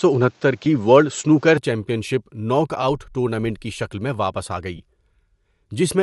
۱۹۶۹ کی world snooker championship knockout tournament کی شکل میں واپس آگئی، جس میں